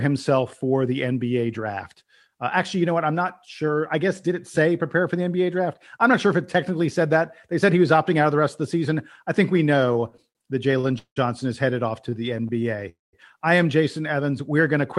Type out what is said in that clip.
himself for the NBA draft. Uh, actually, you know what? I'm not sure. I guess did it say prepare for the NBA draft? I'm not sure if it technically said that. They said he was opting out of the rest of the season. I think we know that Jalen Johnson is headed off to the NBA. I am Jason Evans. We're going to